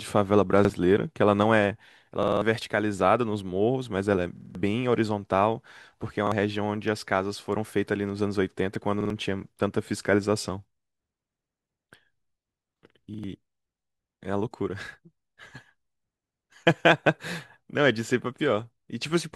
de favela brasileira, que ela não é, ela não é verticalizada nos morros, mas ela é, ela é bem horizontal, porque é uma região onde as casas foram feitas ali nos anos 80, quando não tinha tanta fiscalização. E é a loucura. Não, é de ser pra pior. E tipo assim, pô,